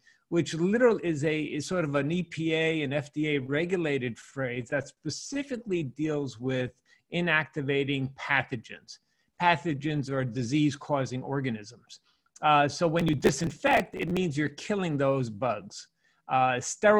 which literally is a is sort of an EPA and FDA regulated phrase that specifically deals with inactivating pathogens. Pathogens are disease causing organisms. Uh, so when you disinfect, it means you're killing those bugs. Uh,